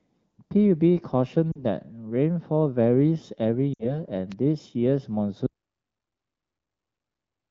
P U B cautioned that rainfall varies every year and this year's monsoon